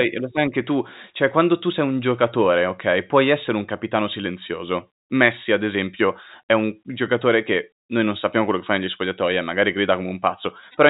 sai, lo sai anche tu. Cioè, quando tu sei un giocatore, ok, puoi essere un capitano silenzioso. Messi, ad esempio, è un giocatore che noi non sappiamo quello che fa negli spogliatoi, eh, magari grida come un pazzo, però